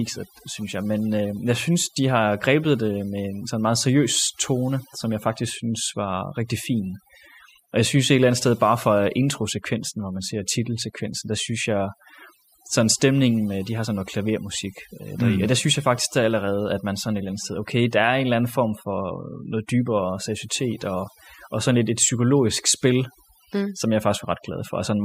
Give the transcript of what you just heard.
kikset, synes jeg. Men øh, jeg synes, de har grebet det med en sådan meget seriøs tone, som jeg faktisk synes var rigtig fin. Og jeg synes et eller andet sted, bare for introsekvensen, hvor man ser titelsekvensen, der synes jeg, sådan stemningen med, de har sådan noget klavermusik øh, der, mm. og der synes jeg faktisk der allerede, at man sådan et eller andet sted, okay, der er en eller anden form for noget dybere seriøsitet, og, og sådan lidt et psykologisk spil, mm. som jeg faktisk var ret glad for, og sådan